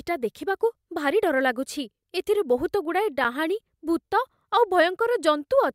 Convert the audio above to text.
ଦେଖିବାକୁ ଭାରି ଡର ଲାଗୁଛି । ଏଥିରେ ବହୁତଗୁଡ଼ାଏ ଡାହାଣୀ, ଭୂତ ଆଉ ଭୟଙ୍କର ଜନ୍ତୁ